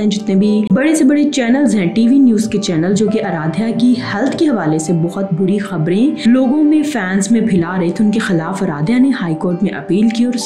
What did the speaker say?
हैं जितने भी बड़े से बड़े चैनल्स हैं टीवी न्यूज के चैनल जो कि आराध्या की हेल्थ के हवाले से बहुत बुरी खबरें लोगों में फैंस में फैला रहे थे उनके खिलाफ आराध्या ने हाई कोर्ट में अपील की और